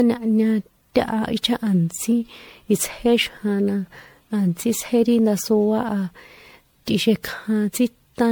Tiṭjáñahña táha ichá a̱ntsí itsjé xjan na a̱ntsí tsjé ri ndasoá a tꞌixekjan tsíṭán